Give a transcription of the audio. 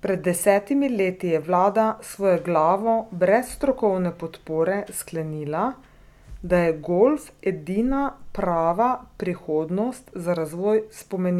Pred desetimi leti je vlada svojeglavo, brez strokovne podpore, sklenila, da je golf edina prava prihodnost za razvoj spomenika.